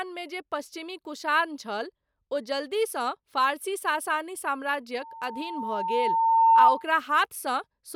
मे जे पश्चिमी कुषाण छल, ओ जल्दीसँ फारसी सासानी साम्राज्यक अधीन भऽ गेल आ ओकरा हाथसँ